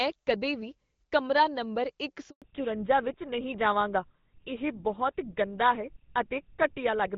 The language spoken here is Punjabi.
ਕਦੇ ਵੀ ਕਮਰਾ ਨੰਬਰ ਇੱਕ ਸੌ ਚੁਰੰਜਾ ਵਿੱਚ ਨਹੀਂ ਜਾਵਾਂਗਾ, ਇਹ ਬਹੁਤ ਗੰਦਾ ਹੈ ਅਤੇ ਘਟੀਆ ਲੱਗਦਾ